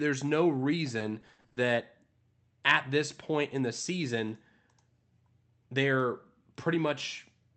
there's no reason that at this point in the season they're pretty much